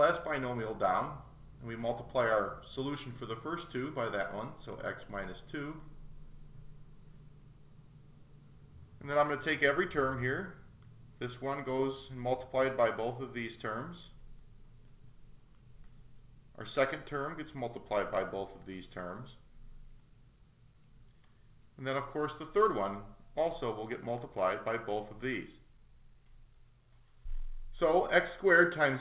last binomial down and we multiply our solution for the first two by that one, so x minus 2. And then I'm going to take every term here. This one goes and multiplied by both of these terms. Our second term gets multiplied by both of these terms. And then of course the third one also will get multiplied by both of these. So x squared times